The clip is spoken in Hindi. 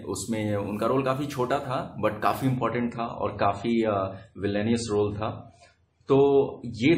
उसमें उनका रोल काफ़ी छोटा था बट काफ़ी इंपॉर्टेंट था और काफ़ी विलेनियस रोल था तो ये